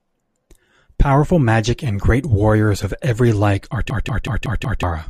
Powerful magic and great warriors of every like are to Zakhara.